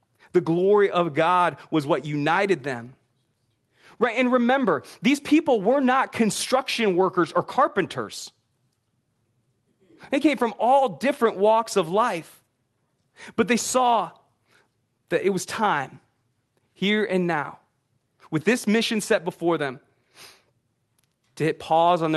The glory of God was what united them Right? And remember, these people were not construction workers or carpenters. They came from all different walks of life. But they saw that it was time, here and now, with this mission set before them, to hit pause on